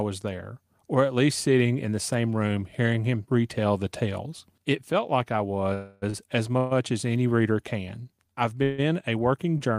was there, or at least sitting in the same room hearing him retell the tales. It felt like I was as much as any reader can. I've been a working